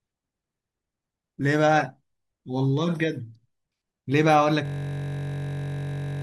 ليه بقى والله بجد ليه بقى اقول لك اصلا